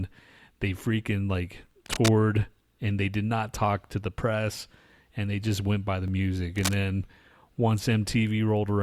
They freaking like toured and they did not talk to the press and they just went by the music. And then once MTV rolled